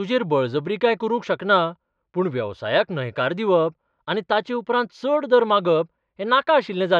तुजेर बळजबरी कांय करूंक शकना, पूण वेवसायाक न्हयकार दिवप आनी ताचे उपरांत चड दर मागप हें नाका आशिल्लें